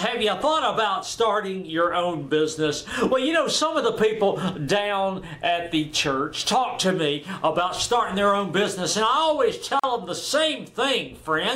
have you thought about starting your own business? Well, you know, some of the people down at the church talk to me about starting their own business, and I always tell them the same thing, friends.